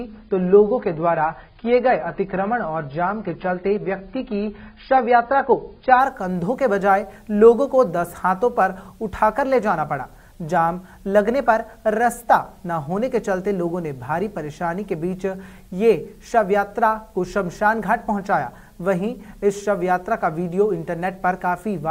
तो लोगों के द्वारा किए गए अतिक्रमण और जाम के चलते व्यक्ति की शव यात्रा को चार कंधों के बजाय लोगों को दस हाथों पर उठाकर ले जाना पड़ा जाम लगने पर रास्ता न होने के चलते लोगों ने भारी परेशानी के बीच ये शव यात्रा को शमशान घाट पहुंचाया वहीं इस शव यात्रा का वीडियो इंटरनेट पर काफ़ी